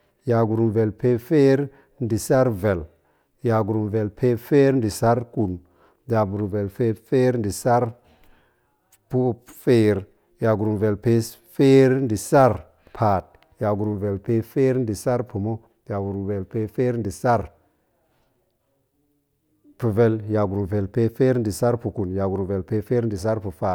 yagurum vel pe feer nda̱ sar vel, yagurum vel pe feer nda̱ sar ƙun, yagurum vel pe feer nda̱ sar pa̱ feer, yagurum vel pe feer nda̱ sar paat, yagurum vel pe feer nda̱ sar pa̱ma̱, yagurum vel pe feer nda̱ sar pa̱vel, yagurum vel pe feer nda̱ sar puƙun, yagurum vel pe feer nda̱ sar pa̱faar,